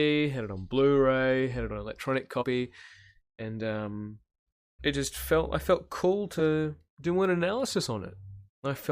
Had it on Blu-ray. Had it on electronic copy, and um, it just felt I felt cool to do an analysis on it. I